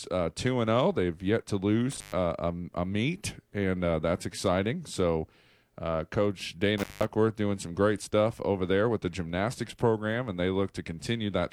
uh, two and zero; oh. they've yet to lose a, a, meet, and that's exciting. So. Uh, Coach Dana Duckworth doing some great stuff over there with the gymnastics program, and they look to continue that